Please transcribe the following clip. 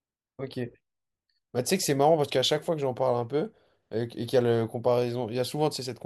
ok. Bah, tu sais que c'est marrant parce qu'à chaque fois que j'en parle un peu euh, et qu'il y a le comparaison, il y a souvent, tu sais, cette